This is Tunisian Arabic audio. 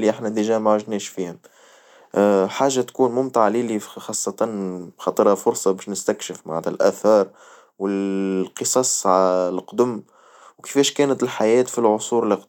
احنا ما عدناش فيهم، حاجة تكون ممتعة للي خاصة خاطرها فرصة باش نستكشف معنتها الآثار والقصص القدم وكيفيش كانت الحياة في العصور